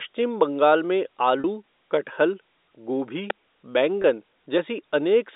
पश्चिम बंगाल में आलू, कटहल, गोभी, बैंगन, जैसी अनेक